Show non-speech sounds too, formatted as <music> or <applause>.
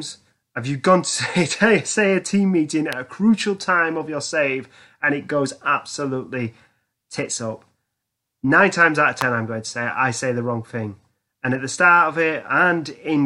have you gone to <laughs> say, say a team meeting at a crucial time of your save and it goes absolutely tits up? Nine times out of ten, I'm going to say I say the wrong thing. And at the start of it and in